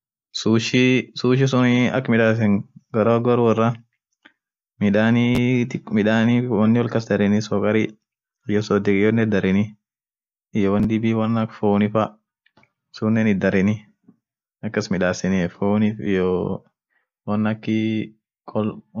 mpishi sagale oteeli gugurda sun kasiit daab hoteeli, hoteli pesa gaalia sun kasiit daab, silaatetii wonin silaate midas sagale ak chole daabe, aminenii inamaat kane sun chole ak, kwa sababu sagale wo peesa gudio itbaasen, sagale maana chole baasenie sagale peesa